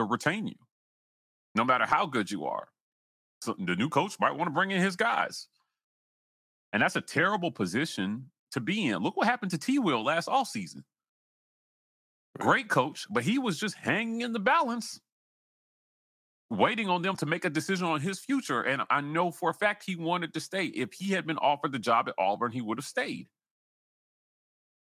retain you, no matter how good you are. So the new coach might want to bring in his guys. And that's a terrible position to be in. Look what happened to T Will last offseason. Great coach, but he was just hanging in the balance waiting on them to make a decision on his future. And I know for a fact he wanted to stay. If he had been offered the job at Auburn, he would have stayed.